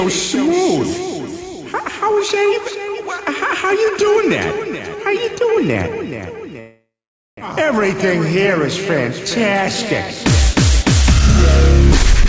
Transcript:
smooth. How, how is that How, are you doing that? How you doing that? everything here is fantastic.